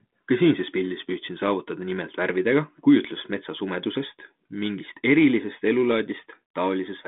Ka siinses pildis püüdsin saavutada nimelt värvidega kujutlust metsa sumedusest, mingist erilisest elulaadist taolises